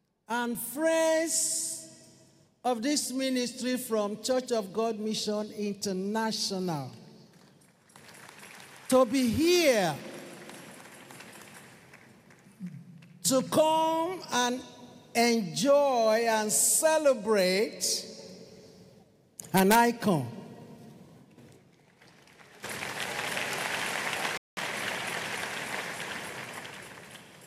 and friends of this ministry from Church of God Mission International to be here to come and enjoy and celebrate an icon.